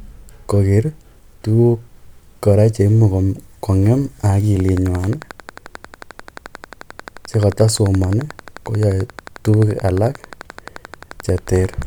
koker tukuk cheimuch kongem okilinywan chekotosomoni koyoe tukuk alak cheter,